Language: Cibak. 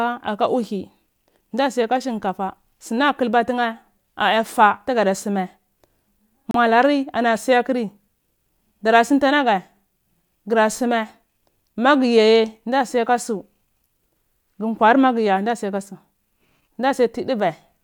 uhu nda suy aka shinkafa sunan akulba tuna ga ya fah tuga da suma muslarr ana suyakuri dora suntu ana ghe gura suma magur yaye nda suya kas nda katiduvaikaa